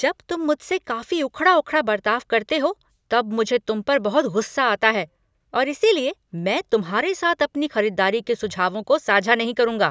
जब तुम मुझसे काफ़ी उखड़ा उखड़ा बर्ताव करते हो तब मुझे तुम पर बहुत गुस्सा आता है और इसीलिए मैं तुम्हारे साथ अपनी खरीदारी के सुझावों को साझा नहीं करूँगा।